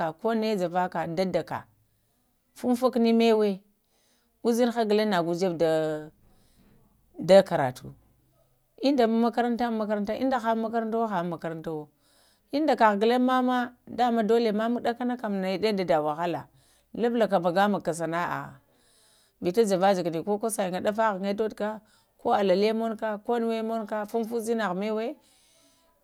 ko nə javaka dadaka funfa-kudə mawə uzinha ghulanya na go jebuhang da karatu inda makaranta, makaranta, inda ka makarantuwa ha makarantuwo, tunda kaho gulana na ma dama dola mamudakaan nəɗa dada wahala, lubulaka maga magaka sana'a vita javajaka ko kosaya, ɗafa ghəŋyə doduka alele monuka funfu ushinaha mawe,